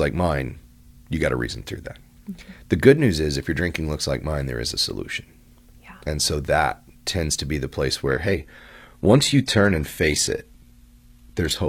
like mine, you got to reason through that. Mm-hmm. The good news is, if your drinking looks like mine, there is a solution. Yeah. And so that tends to be the place where, hey, once you turn and face it, there's